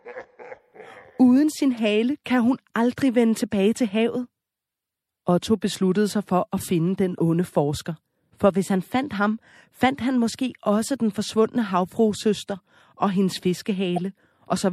Uden sin hale kan hun aldrig vende tilbage til havet. Otto besluttede sig for at finde den onde forsker. For hvis han fandt ham, fandt han måske også den forsvundne havfruesøster og hendes fiskehale, og så